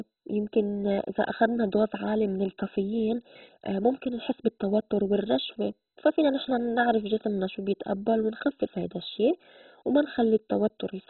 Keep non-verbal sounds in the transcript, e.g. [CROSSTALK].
يمكن إذا أخدنا dose عالي من الكافيين [HESITATION] مُمكن نحس بالتوتُّر والرّجفة فا فينا نحن نعرف جِسمنا شو بيتئبّل ونخفّف هيدا الشّي وما نخلّي التوتّر